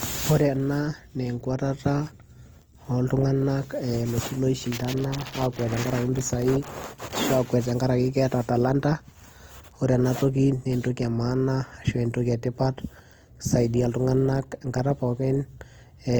ore ena naa enkuatata oltung'anak eh, loshi loishindana akwet tenkarake impisai ashu akwet tenkarake keeta talanta ore enatoki naa entoki e maana ashu entoki etipat kisaidia iltung'anak enkata pookin